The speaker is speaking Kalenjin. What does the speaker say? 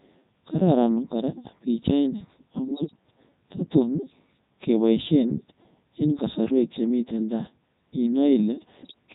karoron kora pichainik amun totun keboishen en kosorwek chemiten taai inoee ilee